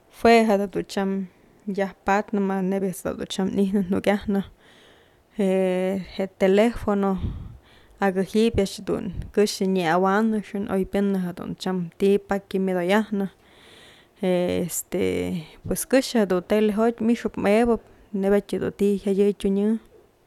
Jue jedun tyam yajpatnë ma'a nebyë ëjt's dun tyam i'jnë jukyajnë je'e telefono jakajybyë a'ax këxë nya'awanëxën oypyënë jedun tyam ti'i pakya modoyajnë je'e este pues këxë dun tele jotyë mixëp mëbëp nebyat dun ti'i jyatyë tyunyë.